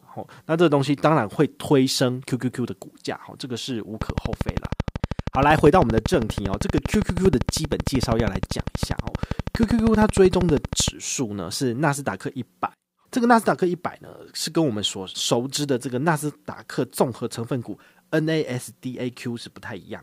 吼，那这东西当然会推升 QQQ 的股价，吼，这个是无可厚非啦。好，来回到我们的正题哦，这个 QQQ 的基本介绍要来讲一下哦，QQQ 它追踪的指数呢是纳斯达克一百，这个纳斯达克一百呢是跟我们所熟知的这个纳斯达克综合成分股 NASDAQ 是不太一样